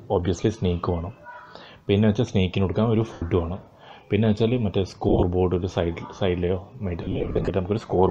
obviously snake വേണം പിന്നെ വെച്ചാൽ സ്നേക്കിന് കൊടുക്കാൻ ഒരു ഫുഡ് വേണം പിന്നെ വെച്ചാൽ മറ്റേ സ്കോർ ബോർഡ് ഒരു സൈഡിൽ സൈഡിലെയോ മെറ്റലിലോ എവിടെയെങ്കിലും നമുക്കൊരു സ്കോർ